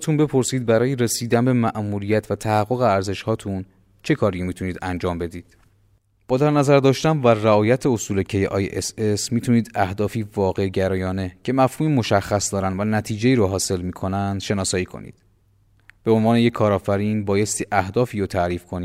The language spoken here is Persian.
بپرسید برای رسیدن به مأموریت و تحقق ارزش هاتون چه کاری میتونید انجام بدید با در نظر داشتن و رعایت اصول KISS میتونید اهدافی واقع گرایانه که مفهوم مشخص دارن و نتیجه رو حاصل میکنن شناسایی کنید به عنوان یک کارآفرین بایستی اهدافی رو تعریف کنیم